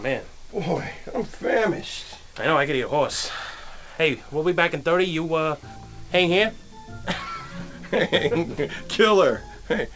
man. Boy, I'm famished. I know, I could eat a horse. Hey, we'll be back in 30. You, uh, hang here. Killer. Hey,